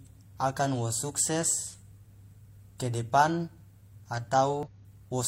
akan wo sukses ke depan atau wo